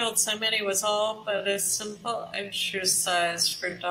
foiled so many was all but a simple exercise for